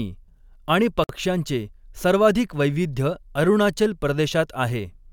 आणि पक्ष्यांचे सर्वाधिक वैविध्य अरुणाचल प्रदेशात आहे.